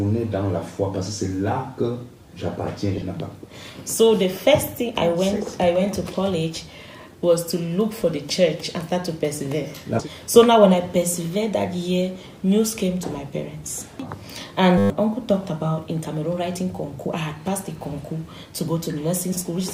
dans la foi parce que c'est là que j'appartiens, je n'appartiens pas. So the first thing I went, I went to college was to look for the church and start to persevere. So now when I persevered that year, news came to my parents. And uncle talked about in Cameroon writing concours. I had passed the concours to go to nursing school, which is